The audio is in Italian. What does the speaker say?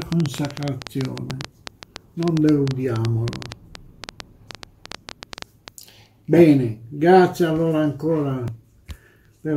consacrazione, non deludiamolo. Bene, grazie allora ancora della